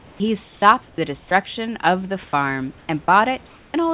he stopped the destruction of the farm and bought it, and all